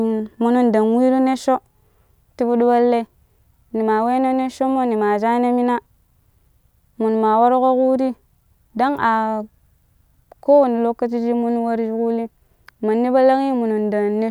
ɗang munin ɗang yiru neccho ti fuɗu ɓallai ni ma wena neccho mo ni ma shana mina mu nu ma waƙo kuri ɗon a ko wan lokaci shi manu warji kurim manni palang'n minun ɗang